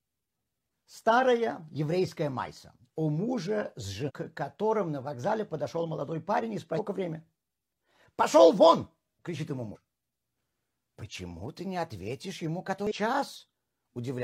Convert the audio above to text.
Старая еврейская майса о муже с женой, к которым на вокзале подошел молодой парень и спросил, сколько время. «Пошел вон!» – кричит ему муж. «Почему ты не ответишь ему, который час?» – удивляется